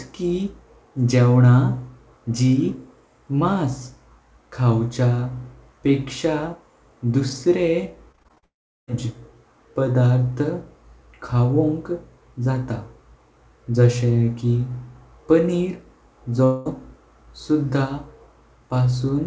मोजकी जेवणां जी मास खावच्या पेकशा दुसरे वेग पदार्थ खावंक जाता। जशे की पन्नेर जो सुधा पासून